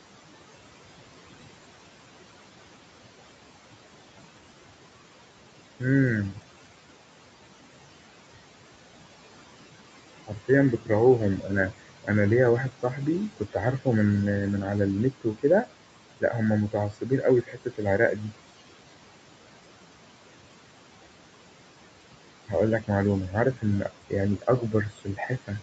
امم حرفيا بكرهوهم انا انا ليا واحد صاحبي كنت عارفه من من على النت وكده لا هم متعصبين قوي في حتة العراق دي هقول لك معلومة عارف ان يعني اكبر سلحفة